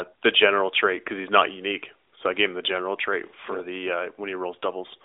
the general trait because he's not unique, so I gave him the general trait for yep. the uh, when he rolls doubles